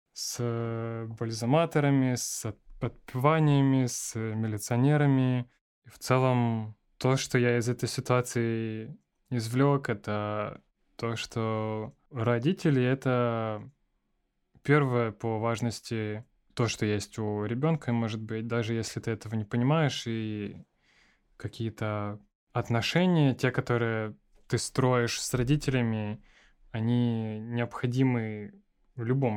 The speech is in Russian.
с бальзаматорами, с подпеваниями, с милиционерами. И в целом то, что я из этой ситуации извлек, это то, что родители — это первое по важности то, что есть у ребенка, может быть, даже если ты этого не понимаешь, и какие-то отношения, те, которые ты строишь с родителями, они необходимы любому